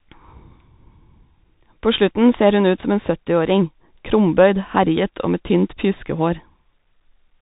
På slutten ser hun ut som en 70-åring, krumbøyd, herjet og med tynt pjuskehår.